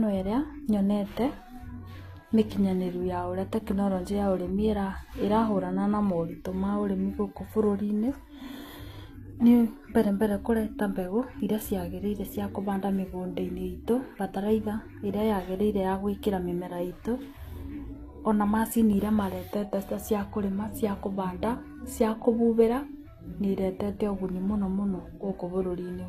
ĩrĩa nyonitee, mĩkĩnyanĩrĩũ ya ũrĩa tekinoronjĩ ya ũrĩmĩ ĩra hũrana na maũrĩtũ maũrĩmĩ ngũkũ bũrũri-inĩ, nĩ mbere mbere kũreta mbegũ ĩrĩa cĩagĩrĩie cĩa kũbanda mĩgũnda-ĩnĩ ĩtũ, bataraitha ĩrĩa yagĩrĩie ya gũĩkĩra mĩmera ĩtũ, ona macĩnĩ ĩrĩa maretete ta cia kũrĩma, cia kũbanda, cia kũbubera, nĩ iretete ũgũnĩ mũno mũno ngũkũ bũrũri-inĩ